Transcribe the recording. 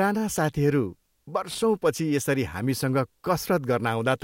पुराना साथीहरू वर्षौँपछि यसरी हामीसँग कसरत गर्न आउँदा